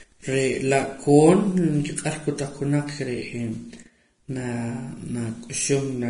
Ree' la'koon nkiq'ar kotaq winaq re'e naa nak'uxum